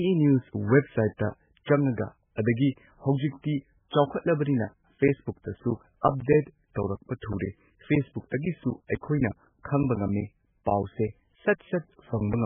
news ꯋꯦꯕꯁꯥꯏꯠꯇ ꯆꯪꯉꯒ ꯑꯗꯒꯤ ꯍꯧꯖꯤꯛꯇꯤ ꯆꯥꯎꯈꯠꯂꯕꯅꯤꯅ ꯐꯦꯁꯕꯨꯛꯇꯁꯨ ꯑꯞꯗꯦꯠ ꯇꯧꯔꯛꯄ ꯊꯨꯔꯦ ꯐꯦꯁꯕꯨꯛꯇꯒꯤꯁꯨ ꯑꯩꯈꯣꯏꯅ ꯈꯪꯕ ꯉꯝꯃꯦ ꯄꯥꯎꯁꯦ ꯁꯠ ꯁꯠ ꯐꯪꯕ